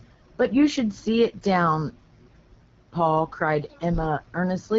“But you should see it down, Paul,” cried Emma earnestly.